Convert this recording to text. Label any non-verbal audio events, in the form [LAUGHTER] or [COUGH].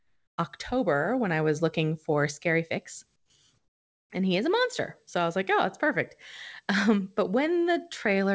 October when I was looking for Scary Fics. And he is a monster. So I was like, oh, that's perfect. [LAUGHS] Um, but when the trailer